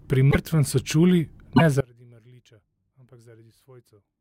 Pri mrtvem so čuli, ne